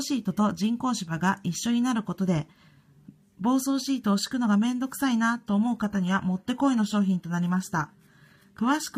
シートと人工芝が一緒になることで、暴走シートを敷くのがめんどくさいなと思う方にはもってこいの商品となりました。詳しく